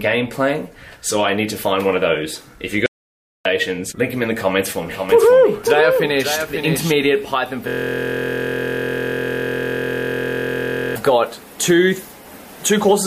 game playing, so I need to find one of those. If you've got recommendations, link them in the comments for me. Today I finished the Intermediate Python for got two, two courses